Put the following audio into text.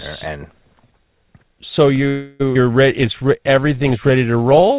know, and so you you're ready. It's re- everything's ready to roll,